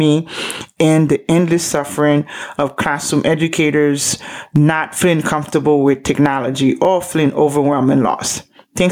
me end the endless suffering of classroom educators not feeling comfortable with technology or feeling overwhelmed and lost. Thanks